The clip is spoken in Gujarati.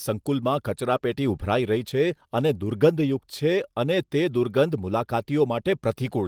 સંકુલમાં કચરાપેટી ઉભરાઈ રહી છે અને દુર્ગંધયુક્ત છે અને તે દુર્ગંધ મુલાકાતીઓ માટે પ્રતિકૂળ